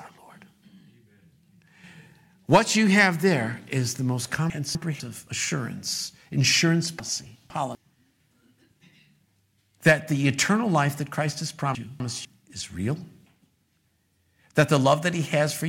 our what you have there is the most comprehensive assurance, insurance policy that the eternal life that Christ has promised you is real, that the love that He has for